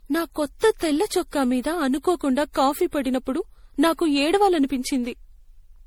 నా కొత్త తెల్ల చొక్కా మీద అనుకోకుండా కాఫీ పడినప్పుడు నాకు ఏడవాలనిపించింది.